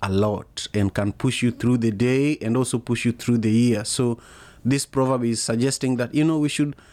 a lot and can push you through the day and also push you through the year. So this proverb is suggesting that you know we should